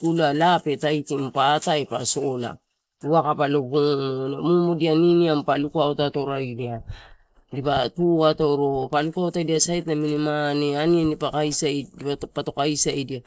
skul ai laa peto taitimu. Pa atae pa sola waka palo gomo mumudia niniamu pa lukauto atoraidia, uipa tu atoro ia sait nami mane, aniani pato kaisaedia.